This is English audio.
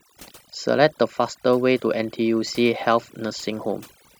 Select The fastest Way to N T U C Health Nursing Home